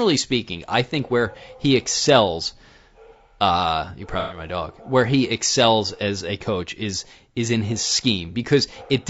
speaking, I think where he excels, uh, you probably my dog, where he excels as a coach is is in his scheme because it